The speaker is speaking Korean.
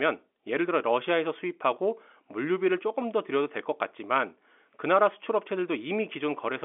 예를 들어 러시아에서 수입하고 물류비를 조금 더드려도될 것 같지만 그 나라 수출 업체들도 이미 기존 거래선이